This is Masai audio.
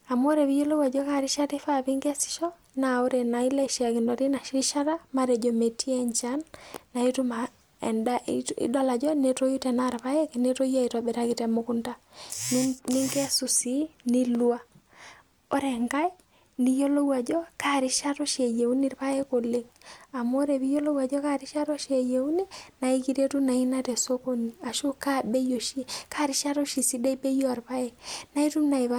amu ore piiyiolou ajo kaa rishaa ifaa piinkesisho naa ore naa ilo aishiakinore enoshi rishata matejo metii enchan naa endaa, idol ajo netoyu tenaa irpaek netoyu aitobiraki temukunta ninkesu sii nilwa. Ore enkae niyiolou ajo kaa rishata oshi eyieuni irpaek oleng. Amu ore piiyiolou ajo kaa rishata oshi eyieuni naa kiretu naa ina te sokoni ashu kaa bei oshi, kaa rishata oshi sidai bei orpaek naa itum naai